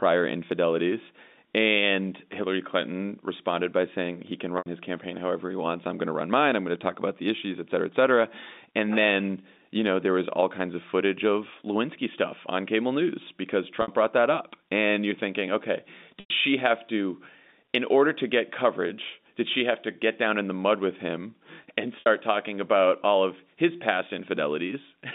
prior infidelities. And Hillary Clinton responded by saying he can run his campaign however he wants. I'm going to run mine. I'm going to talk about the issues, et cetera, et cetera. And then, you know, there was all kinds of footage of Lewinsky stuff on cable news because Trump brought that up. And you're thinking, okay, did she have to, in order to get coverage, did she have to get down in the mud with him and start talking about all of his past infidelities